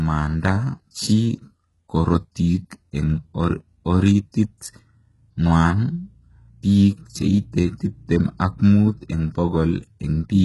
komandaa chii korotik eng oritit ngwaang piik cheitee tiptem ak muut eng pokol eng